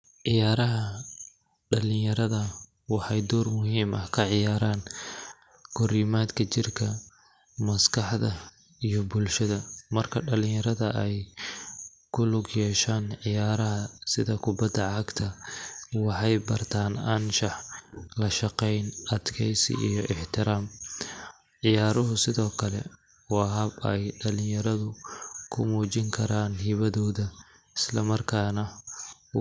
Ciyaaraha dhalin yarada waxay door muhiim ah kaciyaaran korimaadka jirka, maskaxda iyo bulshada, markay dhalin yarada ay kulug yeshan ciyaaraha sida kubada cagta, waxay bartan anshaxa, adkeysi, lashaqeyn iyo ixtiraam, ciyaaruhu sidokale waa hab ay dhalin yaradu kumuujin karan hibado'oda isla markana